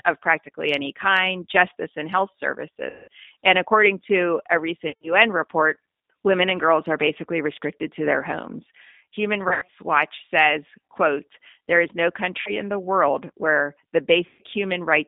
of practically any kind, justice and health services. And according to a recent UN report, women and girls are basically restricted to their homes. Human Rights Watch says, quote, there is no country in the world where the basic human rights